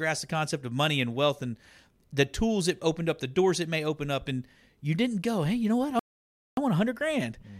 grasp the concept of money and wealth and the tools it opened up, the doors it may open up, and you didn't go, hey, you know what? I want a hundred grand. Mm-hmm.